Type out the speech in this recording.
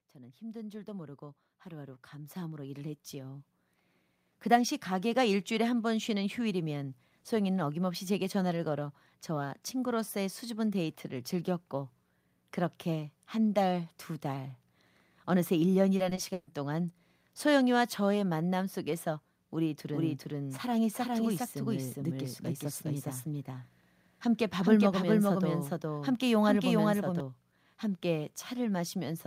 저는 힘든 줄도 모르고 하루하루 감사함으로 일을 했지요. 그 당시 가게가 일주일에 한 번 쉬는 휴일이면 소영이는 어김없이 제게 전화를 걸어 저와 친구로서의 수줍은 데이트를 즐겼고 그렇게 한 달, 두 달, 어느새 1년이라는 시간 동안 소영이와 저의 만남 속에서 우리 둘은 사랑이 싹트고 있음을 느낄 수가 있었습니다. 함께 밥을 먹으면서도 함께 영화를 보면서도 함께 차를 마시면서도